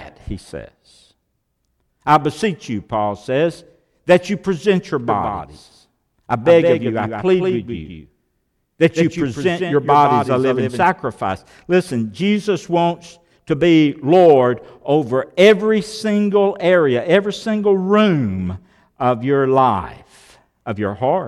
he says. I beseech you, Paul says, that you present your bodies. I beg of you, I plead with you, that you present your bodies a living sacrifice. Listen, Jesus wants to be Lord over every single area, every single room of your life, of your heart.